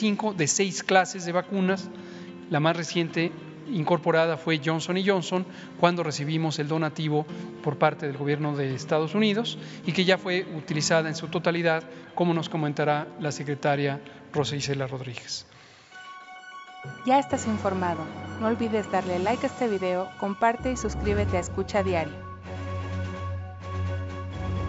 de seis clases de vacunas. La más reciente incorporada fue Johnson y Johnson cuando recibimos el donativo por parte del gobierno de Estados Unidos y que ya fue utilizada en su totalidad, como nos comentará la secretaria Rosa Isela Rodríguez. Ya estás informado. No olvides darle like a este video, comparte y suscríbete a Escucha Diario.